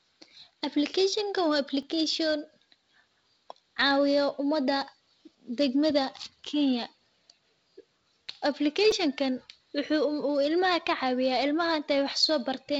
Applicatuon-kan wa application cawiyo umada degmada Kenya . Appliction-kan wuxu ilmaha kacawiyaa ilamaha inta ay wax so barten